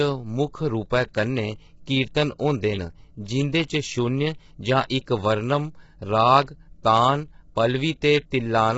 मुक्ख रूपै कन्नै कीर्तन होंदे न जिं’दे च शून्य जां इक वर्णम, राग, तान, पल्लवी ते तिल्लाना